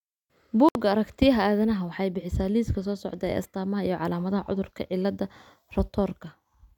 Buugga Aragtiyaha Aadanaha waxay bixisaa liiska soo socda ee astamaha iyo calaamadaha cudurka cillada Rotorka .